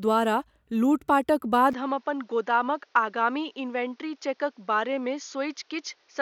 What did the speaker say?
द्वारा लूटपाटक बाद हम अपन गोदामक आगामी इन्वेंटरी चेकक बारे मे सोचि किछु